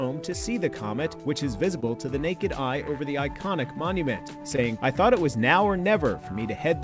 home to see the comet, which is visible to the naked eye over the iconic monument, saying, I thought it was now or never for me to head